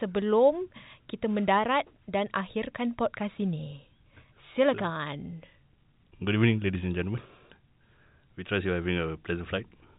sebelum kita mendarat dan akhirkan podcast ini. Silakan. Good evening, ladies and gentlemen. We trust you having a pleasant flight.